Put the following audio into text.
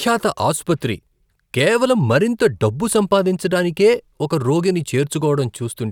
ఆసుపత్రి కేవలం మరింత డబ్బు సంపాదించడానికే ఒక రోగిని చేర్చుకోవడం చూస్తుంటే